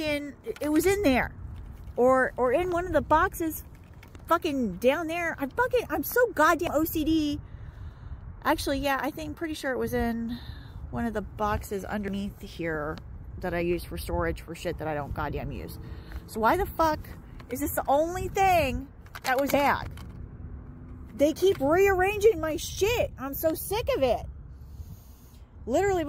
fucking, it was in there. Or, or in one of the boxes fucking down there. I'm fucking, I'm so goddamn OCD. Actually, yeah, I think, pretty sure it was in one of the boxes underneath here that I use for storage for shit that I don't goddamn use. So why the fuck is this the only thing that was bag? They keep rearranging my shit. I'm so sick of it. Literally